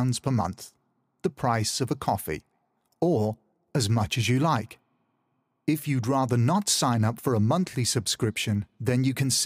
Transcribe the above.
per month, the price of a coffee, or as much as you like. If you'd rather not sign up for a monthly subscription, then you can